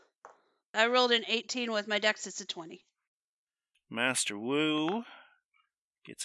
I rolled an 18 with my dex, it's a 20. Master Wu gets